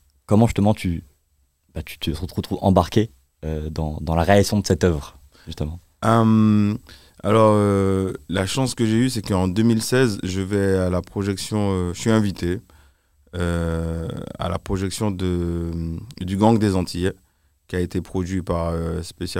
comment justement tu, bah, tu te retrouves embarqué euh, dans, la réalisation de cette œuvre, justement euh, Alors, euh, la chance que j'ai eue, c'est qu'en 2016, je vais à la projection, je suis invité à la projection de, du Gang des Antilles, qui a été produit par Special